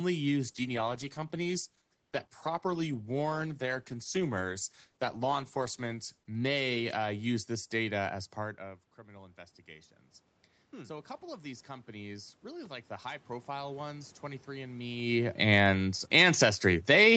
use genealogy companies that properly warn their consumers that law enforcement may uh, use this data as part of criminal investigations. Hmm. So, a couple of these companies, really like the high profile ones, 23andMe and Ancestry, they have